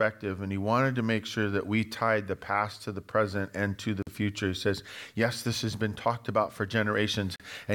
perspective, and he wanted to make sure that we tied the past to the present and to the future. He says, Yes, this has been talked about for generations, and